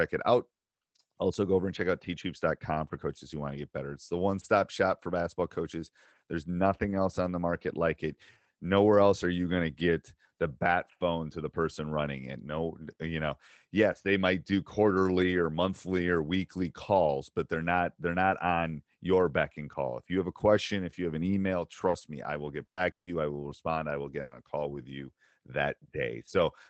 check it out. Also, go over and check out teachhoops.com for coaches who want to get better. It's the one stop shop for basketball coaches. There's nothing else on the market like it. Nowhere else are you going to get the bat phone to the person running it. No, you know, yes, they might do quarterly or monthly or weekly calls, but they're not they're not on your beck and call. If you have a question, if you have an email, trust me, I will get back to you. I will respond. I will get on a call with you that day. So